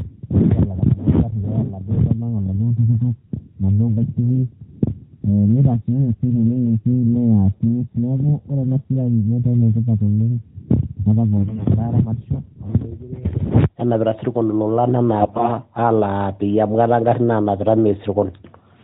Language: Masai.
toladuo tukutuk tenaduo baisikil, nitasioyo sii teleleki neya. Neeku ore ena siai netaa enetipat oleng enkata pookin nagirae aramatisho, nenap ngarin lolan mookure anaapa isirkon.